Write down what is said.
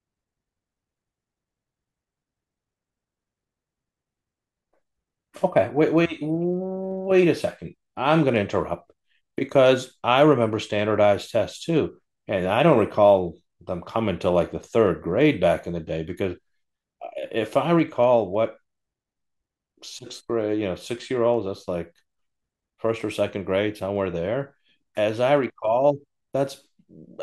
Okay, wait, wait, wait a second. I'm going to interrupt because I remember standardized tests too. And I don't recall them coming to like the third grade back in the day because if I recall what sixth grade, you know, six year olds, that's like first or second grade, somewhere there. As I recall, that's